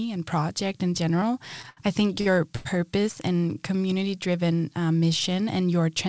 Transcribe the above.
and project in general. I think your purpose and community driven uh, mission and your